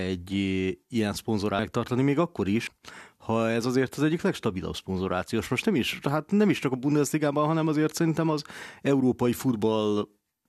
egy ilyen szponzorációt megtartani, még akkor is, ha ez azért az egyik legstabilabb szponzorációs, most nem is, hát nem is csak a Bundesligában, hanem azért szerintem az európai futball